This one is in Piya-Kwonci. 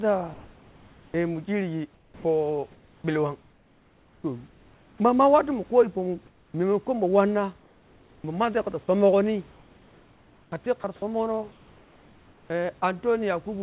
tapteh ah munkhirigi pho-pho bilwa wo mama watan mankhoyi phomun menamkon mawanna ma mazagha ta summon gohlnhi khateh kha summohaho eeh anthony yakubu